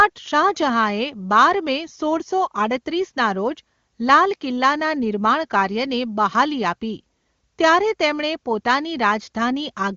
શાહજહાંએ બાર મે, સોળસો આડત્રીસના રોજ લાલ કિલ્લાના નિર્માણ કાર્યને બહાલી આપી ત્યારે તેમણે પોતાની રાજધાની